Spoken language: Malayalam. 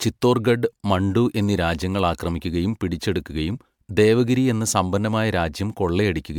ചിത്തോർഗഡ്, മണ്ടു എന്നീ രാജ്യങ്ങൾ ആക്രമിക്കുകയും പിടിച്ചെടുക്കുകയും ദേവഗിരി എന്ന സമ്പന്നമായ രാജ്യം കൊള്ളയടിക്കുകയും